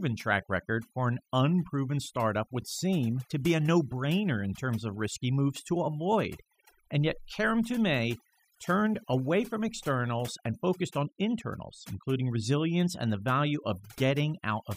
track record for an unproven startup would seem to be a no brainer in terms of risky moves to avoid. And yet, Karim Toumi turned away from externals and focused on internals, including resilience and the value of getting out of